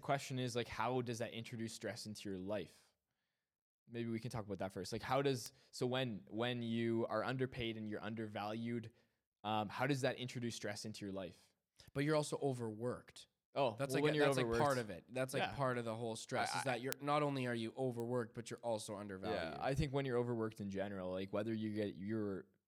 question is like, how does that introduce stress into your life? Maybe we can talk about that first. Like, how does so when when you are underpaid and you're undervalued, um, how does that introduce stress into your life? But you're also overworked. Oh, that's well, like a, that's like part of it. That's like yeah. part of the whole stress I, is that you're not only are you overworked, but you're also undervalued. Yeah, I think when you're overworked in general, like whether you get you're